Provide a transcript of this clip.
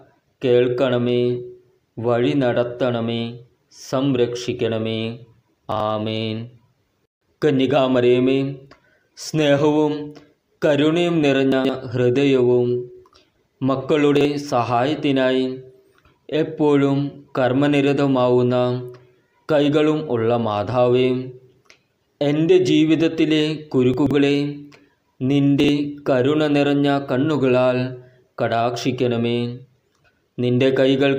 കേൾക്കണമേ വഴി നടത്തണമേ സംരക്ഷിക്കണമേ ആമേൻ കന്യകാമരേമേ സ്നേഹവും കരുണയും നിറഞ്ഞ ഹൃദയവും മക്കളുടെ സഹായത്തിനായി എപ്പോഴും കർമ്മനിരതമാവുന്ന കൈകളും ഉള്ള മാതാവേ എൻ്റെ ജീവിതത്തിലെ കുരുക്കുകളെ നിൻ്റെ കരുണ നിറഞ്ഞ കണ്ണുകളാൽ കടാക്ഷിക്കണമേ നിൻ്റെ കൈകൾക്ക്